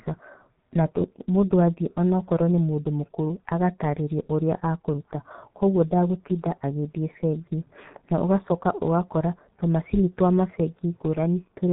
na mũndũ athiĩ o na okorwo nĩ mũndũ mũkũrũ agatarĩrio ũrĩa akũruta, koguo ndagũtinda agĩthiĩ bengi. Na ũgacoka ũgakora tũmacini twa mabengi ngũrani tũrĩa